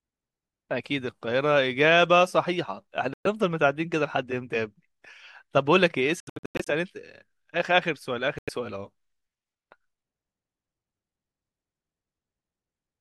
اكيد القاهرة اجابة صحيحة احنا هنفضل متعدين كده لحد امتى يا ابني؟ طب بقول لك ايه اسأل انت اسأل انت اخر اخر سؤال اخر سؤال اهو